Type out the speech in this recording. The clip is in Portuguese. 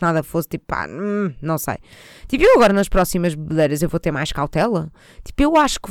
nada fosse, tipo, pá, hum, não sei. Tipo, eu agora nas próximas bebedeiras eu vou ter mais cautela. Tipo, eu acho que